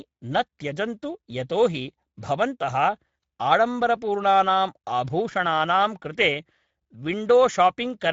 न त्यजन्तु यतोहि भवन्तः आडम्बरपूर्णानाम् आभूषणानाम् कृते विण्डोशापिङ्ग्करणे